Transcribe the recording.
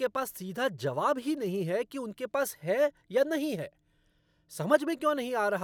के पास सीधा जवाब ही नहीं है कि उनके पास है या नहीं है। समझ में क्यों नहीं आ रहा